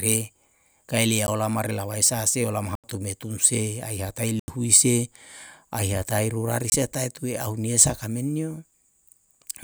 tere kae lia olama re lawae sa se olama hatu metun se ahiatai lehui se ahiatai rura risa tai tue ahunia saka menio.